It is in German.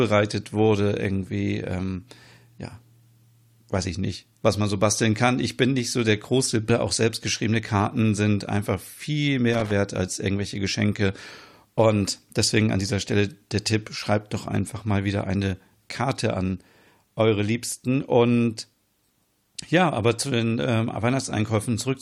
zubereitet wurde, irgendwie, ähm, ja, weiß ich nicht, was man so basteln kann. Ich bin nicht so der große oder auch selbstgeschriebene Karten sind einfach viel mehr wert als irgendwelche Geschenke. Und deswegen an dieser Stelle der Tipp, schreibt doch einfach mal wieder eine Karte an eure Liebsten und ja, aber zu den ähm, Weihnachtseinkäufen